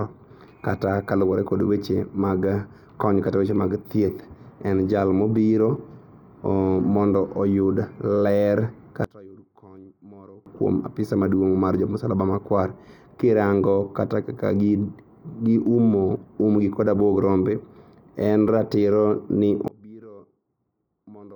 kata kaluore kod weche mag kony kata weche mag thieth. En jal mobiro mondo oyud ler kata oyud kony moro kuom apisa maduong' mar jo msalaba makwar kirango kata kaka giumo umgi kod abuog rombe. En ratiro ni obiro mondo